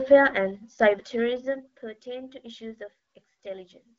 and cyber-terrorism, pertain to issues of extelligence.